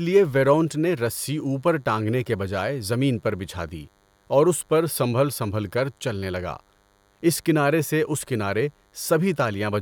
لیے ویرونٹ نے رسّی اوپر ٹانگنے کے بجائے زمین پر بچھا دی اور اس پر سنبھل سنبھل کر چلنے لگا. اس کنارے سے اس کنارے سبھی تالیاں